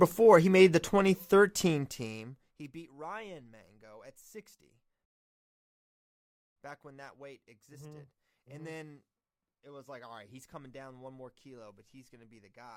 before. He made the 2013 team. He beat Ryan Mango at 60 back when that weight existed. Mm-hmm. And mm-hmm. then it was like, all right, he's coming down one more kilo, but he's going to be the guy.